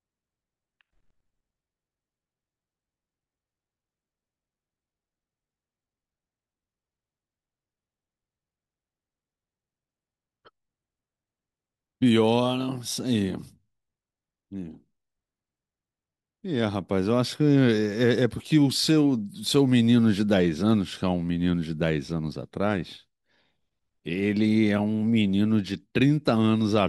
Pior, não sei. Hum. E é, rapaz, eu acho que é, é é porque o seu, seu menino de 10 anos, que é um menino de 10 anos atrás, ele é um menino de 30 anos